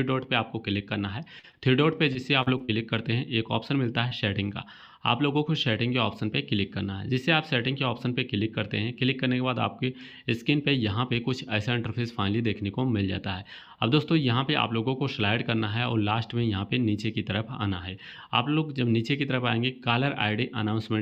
dot पर आपको click करना है थ्री डॉट पर जिससे आप लोग क्लिक करते हैं एक ऑप्शन मिलता है सेटिंग का आप लोगों को सेटिंग के ऑप्शन पे क्लिक करना है जिससे आप सेटिंग के ऑप्शन पे क्लिक करते हैं क्लिक करने के बाद आपकी स्क्रीन पे यहाँ पे कुछ ऐसा इंटरफेस फाइनली देखने को मिल जाता है अब दोस्तों यहाँ पे आप लोगों को स्लाइड करना है और लास्ट में यहाँ पे नीचे की तरफ आना है आप लोग जब नीचे की तरफ आएंगे कलर आईडी अनाउंसमेंट